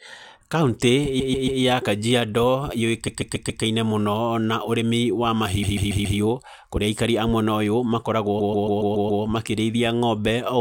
Kauntĩ ya Kajiado yũĩkaine mũno na ũrĩmi wa mahiũ. Kũrĩa aikari a mwena ũyũ makoragwo makĩrĩithia ngombe, o